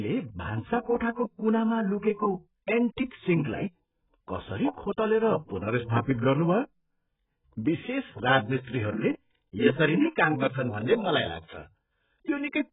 भान्साकोठाको कुनामा लुकेको एन्टिक सिङ्कलाई कसरी खोतलेर पुनर्स्थापित गर्नुभयो। विशेषज्ञ राजमिस्त्रीहरूले यसरी नै काम गर्छन् भन्ने मलाई लाग्छ। यो निकै